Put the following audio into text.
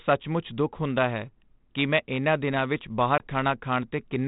ਸੱਚਮੁੱਚ ਦੁੱਖ ਹੁੰਦਾ ਹੈ ਕਿ ਮੈਂ ਇਨ੍ਹਾਂ ਦਿਨਾਂ ਵਿੱਚ ਬਾਹਰ ਖਾਣਾ ਖਾਣ 'ਤੇ ਕਿੰਨਾ